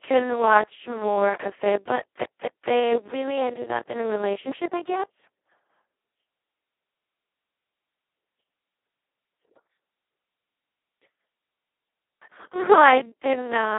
couldn't watch more of it, but they really ended up in a relationship, I guess. Well, I did not,